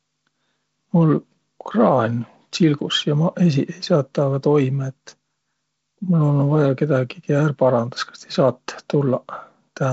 Mul kraan tsilgus ja ma esiq ei saaq taaga toimõ. Et mul olnuq vaiq kedägi, kiä ärq parandas. Kas ti saat tullaq